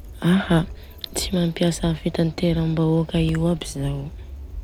Aha, tsy mampiasa fitateram-bahoaka Io aby zaho.